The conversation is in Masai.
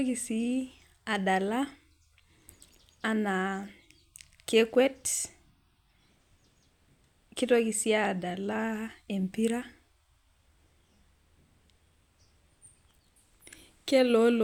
sii adala enaa kekwet ,kitoki sii adala empira ,keloolo